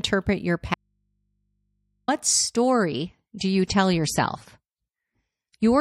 interpret your past? What story do you tell yourself? Your